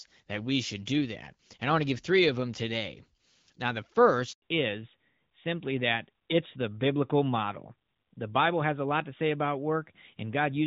that we should do that. And I want to give three of them today. Now, the first is simply that it's the biblical model. The Bible has a lot to say about work, and God